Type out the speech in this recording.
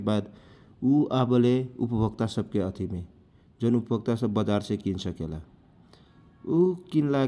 वाद, ऊ आवेला उपभोता सबके अथीमे जौन उपभोतासब बजारमे किन्नसकेला । ऊ किन्नलाके